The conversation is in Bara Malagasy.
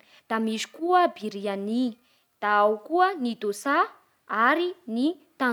Da misy koa biryani Da ao koa ny dosa ary ny